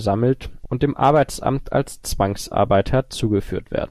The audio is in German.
gesammelt und dem Arbeitsamt als Zwangsarbeiter zugeführt werden.